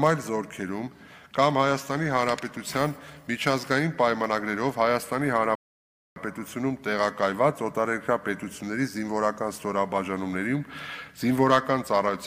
այլ զորքերում կամ Հայաստանի Հանրապետության միջազգային պայմանագրերով Հայաստանի Հանրապետությունում տեղակայված օտարերկրյա պետությունների զինվորական ստորաբաժանումներում զինվորական ծառայության